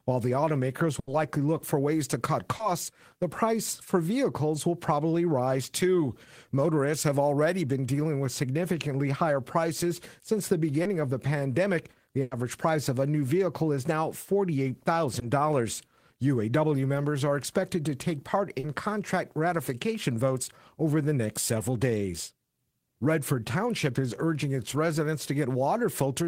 While the automakers will likely look for ways to cut costs, the price for vehicles will probably rise too. Motorists have already been dealing with significantly higher prices since the beginning of the pandemic. The average price of a new vehicle is now $48,000. UAW members are expected to take part in contract ratification votes over the next several days. Redford Township is urging its residents to get water filters